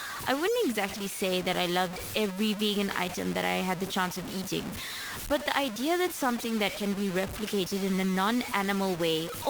I wouldn't exactly say that I loved every vegan item that I had the chance of eating but the idea that something that can be replicated in a non animal way